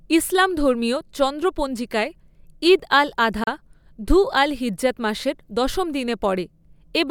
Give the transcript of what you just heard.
ইসলামধর্মীয় চন্দ্র পঞ্জিকায়ে, ঈদ আল আধা ধু আল হিজ্জাহ মাসের দশম দিনে পড়ে এবং